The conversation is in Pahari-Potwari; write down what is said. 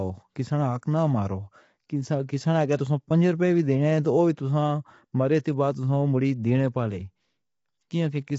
کسی نہ آنکھ نہ مارو۔ کسی نے تو پنج روپے وی دینا تو او وی توں سا مارے تو بات مڑی دین والے دی